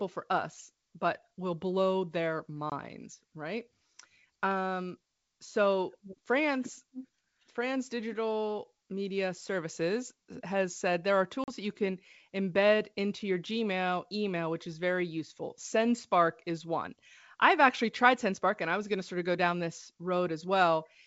for us, but will blow their minds, right? Um, so France, France Digital Media Services has said there are tools that you can embed into your Gmail email, which is very useful. SendSpark is one. I've actually tried SendSpark, and I was going to sort of go down this road as well.